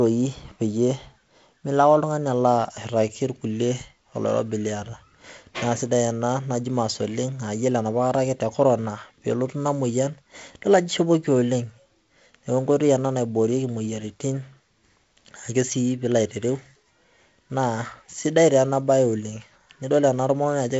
oitoi peyie melo ake oltung'ani alo ashurraki irkulie oloirobi liata. Nasidai ena naji mas oleng, ayiolo enapa kata ake te corona, pelotu ina moyian, idol ajo ishopoki oleng. Neku enkoitoi ena naiboorieki moyiaritin, ake si pilo aitereu, naa sidai taa enabae oleng. Nidol ena tomononi ajo